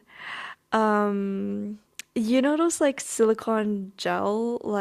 um you know those like silicone gel